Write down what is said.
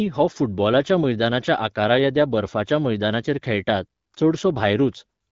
हो फुटबॉलाच्या मैदानाच्या आकारा येद्या बर्फाच्या मैदानाचेर खेळटात, चडसो भायरूच,